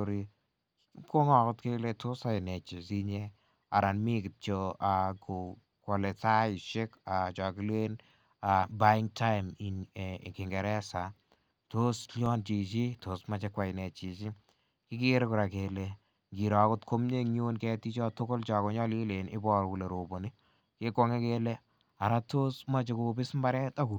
Ikwong'e akoth kele tos yaenee chichi inyee anan mi kiyo akowale taisiek chon Killeen buy time en kingereza tos lian chichi tos mache kwainee chichi kikere kora kora kele en bichon tugul koagole kekwonge kele ng'o chekobis imbaret